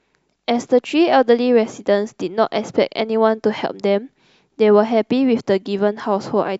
as the three elderly residents did not expect anyone to help them they were happy with the given household